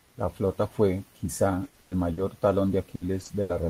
La Flota fue, quizá, el mayor talón de Aquiles de la